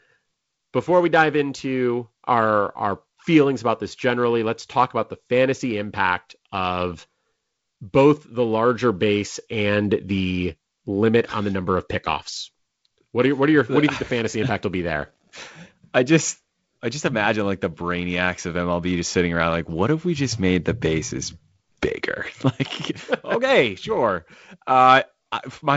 before we dive into our our feelings about this generally, let's talk about the fantasy impact of both the larger base and the limit on the number of pickoffs. What are your, what are your what do you think the fantasy impact will be there? I just I just imagine like the brainiacs of MLB just sitting around like, what if we just made the bases bigger. Like, okay, sure. Uh, my